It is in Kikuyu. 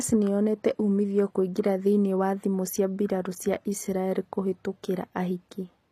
niyonete umithio kũingira thiinie wa thimũ cia mbirarũ cia Israel kũhitũkira ahiki.